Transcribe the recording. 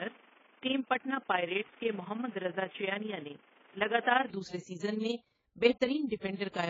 team Patna Pirates کے Mohammadreza Chiyaneh نے لگاتار دوسرے سیزن میں بہترین ڈیفینڈر کا